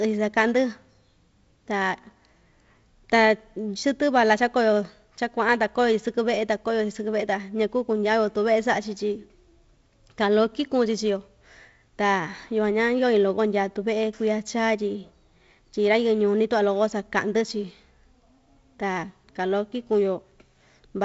sakaꞌa‑ndi ta ta chɨtɨ vala cha koyo cha kuaꞌan ta koyo sɨkɨ veꞌe ta koyo‑chi sɨkɨ veꞌe ta ñakuu kundya‑yo tuveꞌe saꞌa‑yo tyi kaꞌa loko kichun‑chi chii‑yo ta yukuan ña yoo‑ñi loko ndyaa tuveꞌe kuiya chaa tyi tyi ra‑yɨɨ ñuu‑ndi tuꞌva loko sakaꞌdɨ‑chi ta kaꞌa loko kikun‑yo